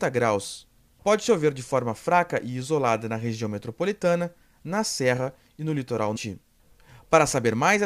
graus. Pode chover de forma fraca e isolada na região metropolitana, na Serra e no litoral norte. Para saber mais,